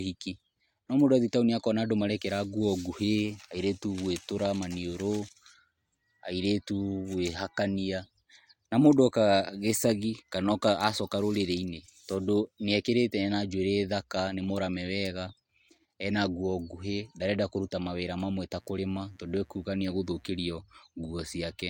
ũhiki. No mũndũ athiĩ taũni akona andũ marekĩra nguo nguhĩ, airĩtu gwĩtũra maniũrũ, airĩtu kwĩhakania, na mũndũ oka gĩcagi kana oka acoka rũrĩrĩ-inĩ, tondũ nĩ ekĩrĩte ena njuĩrĩ thaka, nĩ mũrame wega, ena nguo nguhĩ, ndarenda kũruta mawĩra mamwe ta kũrĩma tondũ akuga nĩ agũthũkirio nguo ciake,